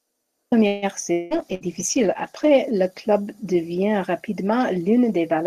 La première saison est difficile, après, le club devient rapidement l'une des valeurs